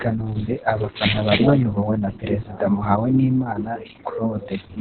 Kanombe abafana bari bayobowe na perezida Muhawenimana Claude